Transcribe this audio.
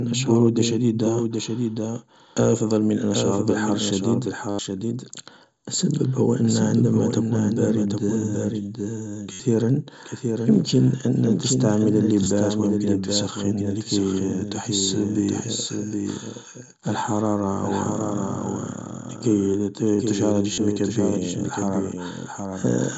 أشعر ببرودة شديدة، أفضل من أن أشعر بالحر الشديد. السبب هو أن عندما تكون بارد كثيرا يمكن أن تستعمل اللباس ويمكن أن تسخن لكي تحس ب الحرارة و لكي ت-تشعر جسمك ب الحرارة.